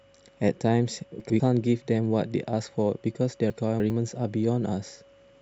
at times we can't give them what they ask for because their requirements are beyond us